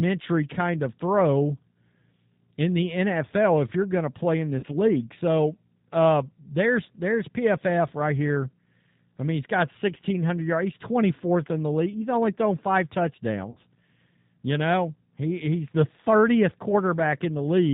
elementary kind of throw in the NFL if you're going to play in this league." So uh, there's there's PFF right here. I mean, he's got 1,600 yards. He's 24th in the league. He's only thrown five touchdowns. You know, he he's the 30th quarterback in the league.